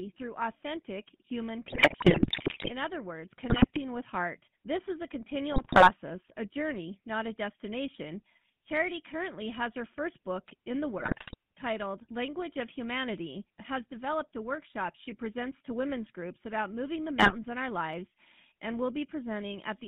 through authentic human connection. In other words, connecting with heart. This is a continual process, a journey, not a destination. Charity currently has her first book in the works titled Language of Humanity, has developed a workshop she presents to women's groups about moving the mountains in our lives and will be presenting at the